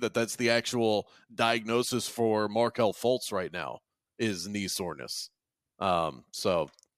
that that's the actual diagnosis for Markelle Fultz right now is knee soreness. Um, so